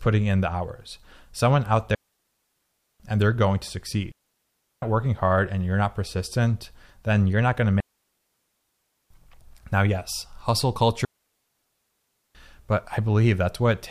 putting in the hours. Someone out there and they're going to succeed. not working hard and you're not persistent, then you're not going to make Now, yes, hustle culture but I believe that's what it